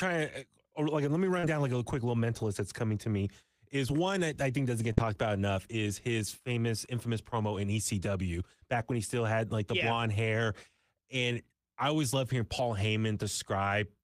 try. Uh, like, let me run down like a quick little mentalist that's coming to me. Is one that I think doesn't get talked about enough is his famous, infamous promo in ECW back when he still had like the yeah. blonde hair, and I always love hearing Paul Heyman describe